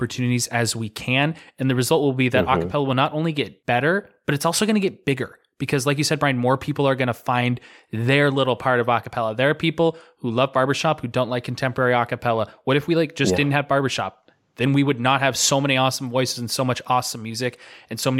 opportunities as we can. And the result will be that mm-hmm. acapella will not only get better, but it's also going to get bigger. Because, like you said, Brian, more people are going to find their little part of acapella. There are people who love barbershop who don't like contemporary acapella. What if we like just yeah. didn't have barbershop? Then we would not have so many awesome voices and so much awesome music and so many